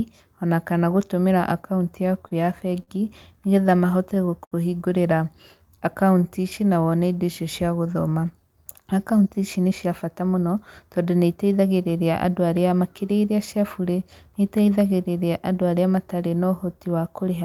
ona kana gũtũmĩra akaunti yaku ya bengi, nĩgetha mahote gũkũhingũrĩra akaunti ici, na wone indo icio cia gũthoma. Akaũntĩ ici nĩ cia bata mũno, tondũ nĩiteithagĩrĩria andũ arĩa makĩria iria cia bure, nĩiteithagĩrĩria andũ arĩa matarĩ na ũhoti wa kũrĩha,